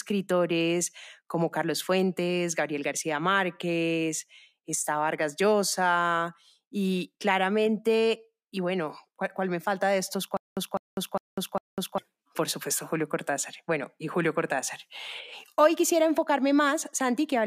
escritores como Carlos Fuentes, Gabriel García Márquez, está Vargas Llosa, y claramente, y bueno, ¿cuál, me falta de estos Por supuesto, Julio Cortázar. Bueno, y Julio Cortázar. Hoy quisiera enfocarme más, Santi, que